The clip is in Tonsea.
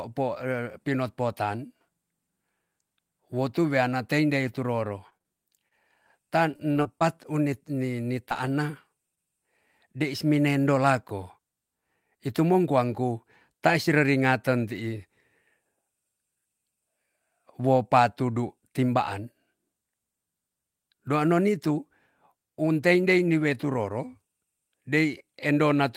poopo pinopitan wo tu wean an tendei tu roro. tan nepat uni-ni nitaana dei seminendo lako itumong kuan ku tai sereringaten ti'i wo patudu timbaan duo noni tu un teindei ni we tu roro, dei endona